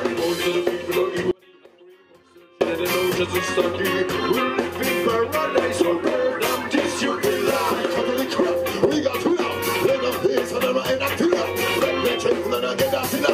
Most of the people are evil and know just a study. We live in paradise, or boredom, this you can lie. Totally crap, we got two know. Let up this, and I'm not enough to know. Let me change, and I get us